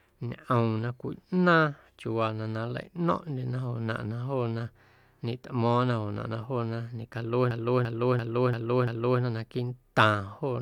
ñꞌoomna cwii ꞌnaaⁿ chiuuwaa na na nlaꞌno̱ⁿꞌndyena joꞌnaꞌ na joona ñetꞌmo̱o̱ⁿna joꞌnaꞌ na joona ñecaluena naquiiꞌntaaⁿ joona.